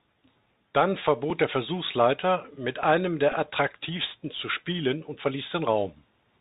Dann verbot der Versuchsleiter, mit einem der attraktivsten zu spielen und verließ den Raum.